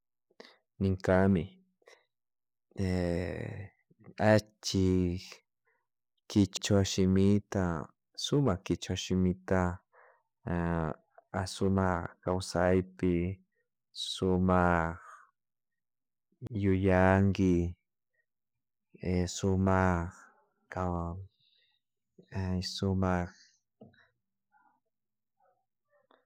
ninkami achik, kichuwa shimita, sumak kichuwa shimita sumak kawsaypi sumak yuyanki sumak